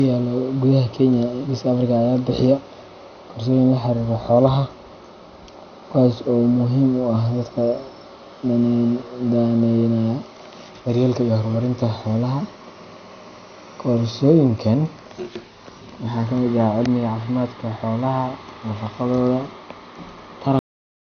yaalla gudaha Kenya iyo Geeska Afrika ayaa bixiya koorsooyin la xiriira xoolaha, kuwaas oo muhiim u ah dadka daneynaya daryeelka iyo horumarinta xoolaha. Koorsooyinkan waxaa ka mid ah cilmiga caafimaadka xoolaha, nafaqadooda, tarankooda,